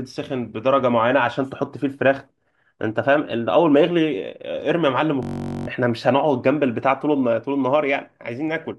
سخن بدرجه معينه عشان تحط فيه الفراخ انت فاهم اللي اول ما يغلي اه، ارمي يا معلم احنا مش هنقعد جنب البتاع طول الن- طول النهار يعني عايزين ناكل